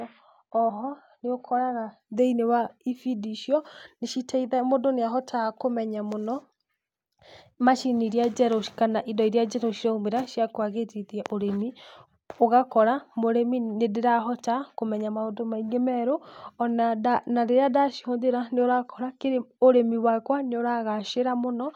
Oho, nĩ ũkoraga thĩiniĩ wa ibindi icio. mũndu nĩ ahotaga kũmenya mũno, macini iria njerũ kana indo iria njerũ ciraumĩra cia kwagĩrithia ũrĩmi, ũgakora mũrĩmi, nĩ ndĩrahota kũmenya maũndũ maingĩ merũ, na rĩrĩa ndacihũthĩra nĩ ũrakora ũrĩmi wakwa nĩ ũragacĩra mũno